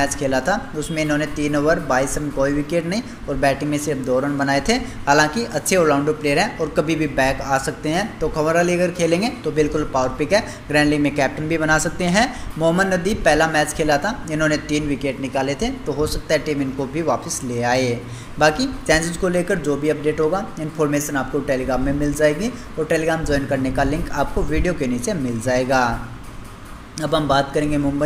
match खेला था उसमें इन्होंने तीन ओवर बाईस रन कोई विकेट नहीं और बैटिंग में सिर्फ दो रन बनाए थे हालांकि अच्छे ऑलराउंडर प्लेयर हैं और कभी भी बैक आ सकते हैं तो खंवर अली अगर खेलेंगे तो बिल्कुल पावर पिक है ग्रैंड लीग में कैप्टन भी बना सकते हैं मोहम्मद नदीब पहला मैच खेला था इन्होंने तीन विकेट निकाले थे तो हो सकता है टीम इनको भी वापस ले आए बाकी चांसेस को लेकर जो भी अपडेट होगा इन्फॉर्मेशन आपको टेलीग्राम में मिल जाएगी और टेलीग्राम ज्वाइन करने का लिंक आपको वीडियो के नीचे मिल जाएगा अब हम बात करेंगे मुंबई